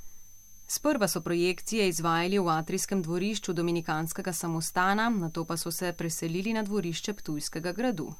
Sprva so projekcije izvajali v atrijskem dvorišču Dominikanskega samostana, nato pa so se preselili na dvorišče Ptujskega gradu.